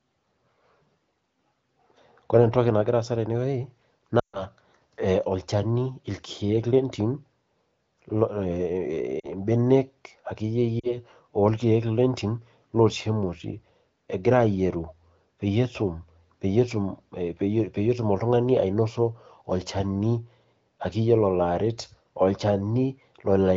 Koree entoki nagira aasa tenewueji na olchani, irkiek lentim ee mbenek akeyie lorkiek lentim egirai ayieru peyieu etum oltungani ainoto olchani akeyie lolo aret, olchani loloaitau